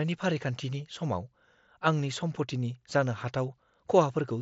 फारिखान्थिनि समाव आंनि सम्पथिनि जानो हाथाव खहाफोरखौ